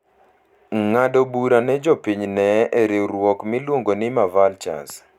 ng’ado bura ne jopinyne e riwruok miluongo ni maVultures.